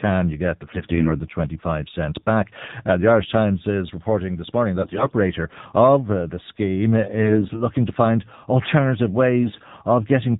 can, you get the 15 or the 25 cents back. Uh, the Irish Times is reporting this morning that the operator of uh, the scheme is looking to find alternative ways of getting